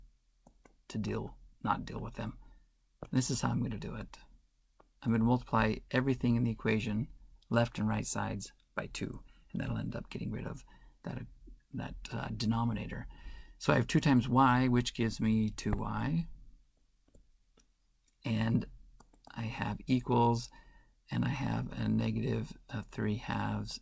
to deal, not deal with them. This is how I'm going to do it. I'm going to multiply everything in the equation, left and right sides, by 2. And that'll end up getting rid of that, that uh, denominator. So I have 2 times y, which gives me 2y. And I have equals, and I have a negative 3 halves